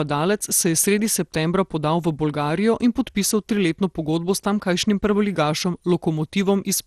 napadalec se je sredi septembra podal v Bolgarijo in podpisal triletno pogodbo s tamkajšnjim prvoligašem Lokomotivom iz